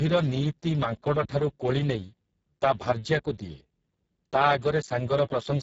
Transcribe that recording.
ନୀଇତି ମାଙ୍କଡଠାରୁ କୋଳି ନେଇ, ତା ଭାର୍ଯ୍ୟାକୁ ଦିଏ, ତା ଆଗରେ ସାଙ୍ଗର ପ୍ରଶଂସା